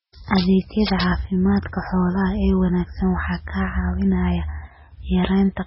Adeegyada caafimaadka xoolaha ee wanaagsan ayaa kaa caawinaya yaraynta